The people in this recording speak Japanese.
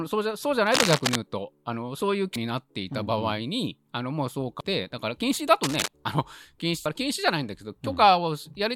そうじゃそうじゃないと逆に言うとあの、そういう規になっていた場合に、うんうん、あのもうそう乾て、だから禁止だとね、あの禁止ら禁止じゃないんだけど、許可を、やり